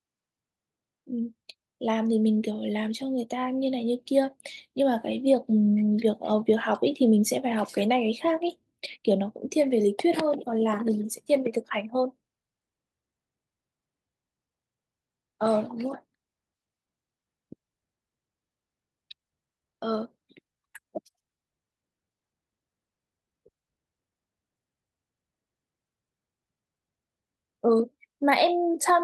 Ừ. làm thì mình kiểu làm cho người ta như này như kia nhưng mà cái việc ừ, việc ờ, việc học ấy thì mình sẽ phải học cái này cái khác ấy kiểu nó cũng thiên về lý thuyết hơn còn làm thì mình sẽ thiên về thực hành hơn ờ đúng rồi ờ ừ mà em sao